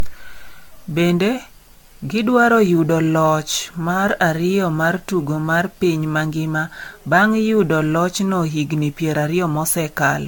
Bende, gidwaro yudo loch mar ariyo mar tugo mar piny mangima bang’ yudo lochno higni 20 mosekalo.